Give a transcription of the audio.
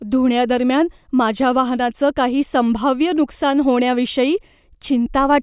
धुण्यादरम्यान माझ्या वाहनाचं काही संभाव्य नुकसान होण्याविषयी चिंता वाटत